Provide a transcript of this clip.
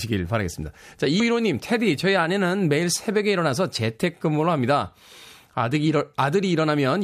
드시길 바라겠습니다. 자, 2915님, 테디, 저희 아내는 매일 새벽에 일어나서 재택근무를 합니다. 아들이, 일어, 아들이 일어나면